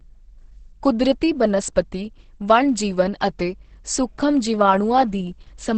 ਕੁਦਰਤੀ ਬਨਸਪਤੀ ਵਣ ਜੀਵਨ ਅਤੇ ਸੂਖਮ ਜੀਵਾਣੂਆ ਦੀ